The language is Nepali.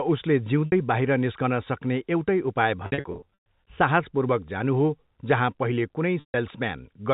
उसले जिउँदै बाहिर निस्कन सक्ने एउटै उपाय भनेको साहसपूर्वक जानु हो जहाँ पहिले कुनै सेल्सम्यान